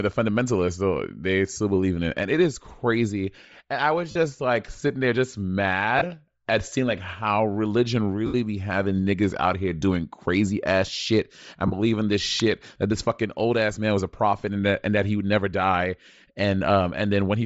the fundamentalists though they still believe in it, and it is crazy. And I was just like sitting there, just mad at seeing like how religion really be having niggas out here doing crazy ass shit and believing this shit that this fucking old ass man was a prophet and that and that he would never die. And um and then when he